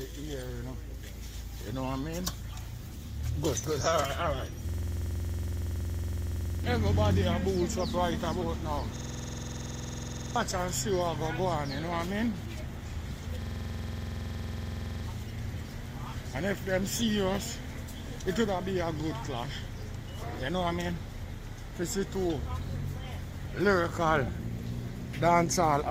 ear, you know. You know what I mean? Good, good, alright, alright. everybody have boots up right about now. watch and see what go go on, you know what I mean? And if them see us, it would be a good clash. You know what I mean? This is two lyrical dancehall